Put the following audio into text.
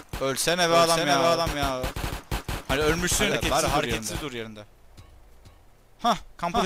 Ölsene be adam ya. Hani ölmüşsün hareketsiz dur yerinde. Hah kampı